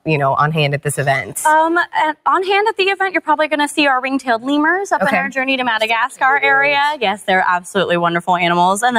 you know, on hand at this event? Um, at, on hand, and at the event, you're probably going to see our ring-tailed lemurs up okay. in our Journey to Madagascar area. Yes, they're absolutely wonderful animals. And